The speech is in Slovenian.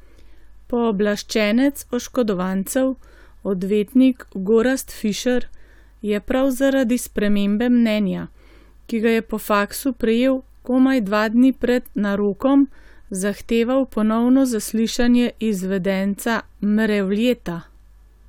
Pooblaščenec oškodovancev, odvetnik Gorazd Fišer, je prav zaradi spremembe mnenja, ki ga je po faksu prejel komaj dva dni pred narokom, zahteval ponovno zaslišanje izvedenca Mrevljeta.